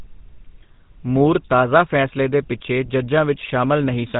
ਮੂਰ ਤਾਜ਼ਾ ਫੈਸਲੇ ਦੇ ਪਿੱਛੇ ਜੱਜਾਂ ਵਿੱਚ ਸ਼ਾਮਲ ਨਹੀਂ